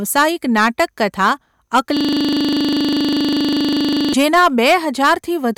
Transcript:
વ્યવસાયિક નાટક કથા અકલેચ્યા જેના બે હજારથી